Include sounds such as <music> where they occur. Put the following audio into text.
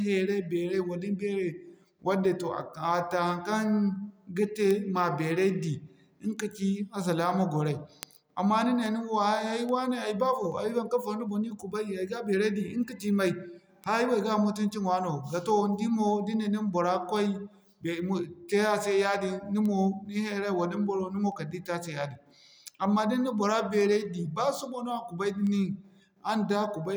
hayra beeray wala ni beere bor din toh hata kaŋ ga te, ma beeray di ɲga kaci, alsilaama gwaray. Amma ni ne ni wo ay waane, ay baa fo ay haŋkaŋ fondo boŋ no ir kubay, ay ga beeray di ɲga kaci may? Hã'a ay wo ay ga mutunci ɲwa no gato din mo ni ne ni ma bora koy <hesitation> te a se yaadin ni mo, ni hayray wala ni boro ni mo kala da i te a se yaadin. Amma da ni na bora beeray di ba suba no a kubay da nin araŋ da kubay